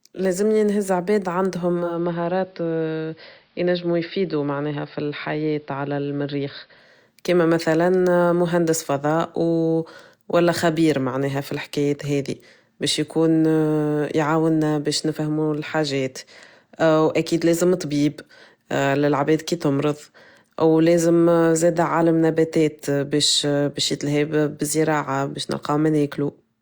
لازم ينهز عباد عندهم مهارات ينجمو يفيدو معناها في الحياة على المريخ، كيما مثلا مهندس فظاء والا خبير معناها في الحكايات هاذي، باش يكون يعاون باش نفهمو الحاجات وأكيد لازم طبيب للعباد كي تمرظ، ولازم زادا عالم نباتات باش باش يتهيلبو بالزراعة باش نلقاو ما ناكلو.